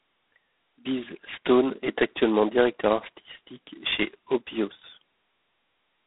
Biz Stone est actuellement Directeur Artistique chez Obvious.